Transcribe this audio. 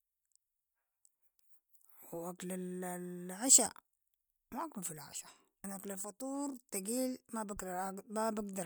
و أكل العشاء باكلو في العشاء، أكل الفطور تقيل ما- ما بقدر